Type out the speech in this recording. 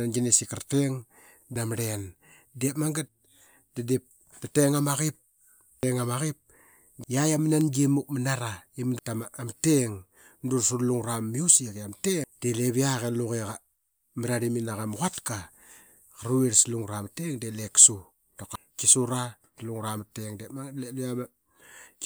nangina de nama arleng diip magat d adip da teng ama qip rateng ama qip. yiak ama nangi i muk manama ra i madu tama a teng, mudu ra su ra lungra ma music. Ama teng de livgak i luge ama narlimina naqa ama quatka garluirl salungura ma teng de lip kasu. Dap kua ki sura ra lungra ma teng diip magat da nani ki